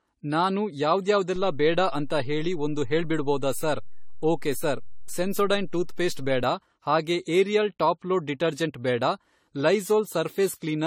ನಾನು ಯಾವ್ದ್ಯಾವ್ದೆಲ್ಲ ಬೇಡ ಅಂತ ಹೇಳಿ ಒಂದು ಹೇಳ್ಬಿಡೋದಾ sir okay sir Sensodyne toothpaste ಬೇಡ ಹಾಗೆ ಏರಿಯಲ್ ಟಾಪ್ ಲೋಡ್ ಡಿಟರ್ಜೆಂಟ್ ಬೇಡ ಲೈಝೋಲ್ ಸರ್ಫೇಸ್ ಕ್ಲೀನರ್